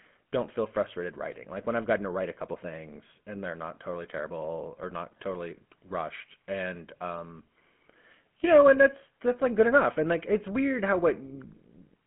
don't feel frustrated writing. Like when I've gotten to write a couple things and they're not totally terrible or not totally rushed. And um, you know, and that's that's like good enough. And like it's weird how what